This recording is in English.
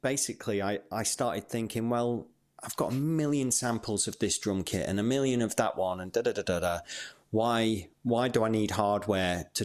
basically I, I started thinking, well, I've got a million samples of this drum kit and a million of that one and da da da da da. Why why do I need hardware to